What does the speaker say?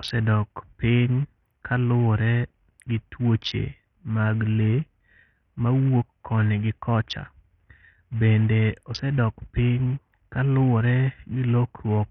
osedok piny kaluwore gi twoche mag le mawuok koni gi kocha. Bende osedok piny kaluwore gi lokruok